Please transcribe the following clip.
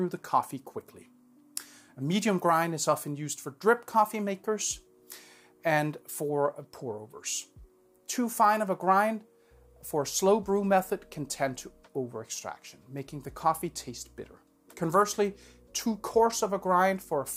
through the coffee quickly. A medium grind is often used for drip coffee makers and for pour-overs. Too fine of a grind for a slow brew method can tend to over-extraction, making the coffee taste bitter. Conversely, too coarse of a grind for a